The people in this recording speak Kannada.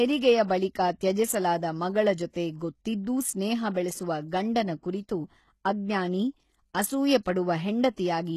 ಹೆರಿಗೆಯ ಬಳಿಕ ತ್ಯಜಿಸಲಾದ ಮಗಳ ಜೊತೆ ಗೊತ್ತಿದ್ದೂ ಸ್ನೇಹ ಬೆಳೆಸುವ ಗಂಡನ ಕುರಿತು ಅಜ್ಞಾನಿ, ಅಸೂಯೆಪಡುವ ಹೆಂಡತಿಯಾಗಿ